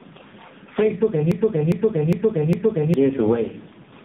Facebook and years away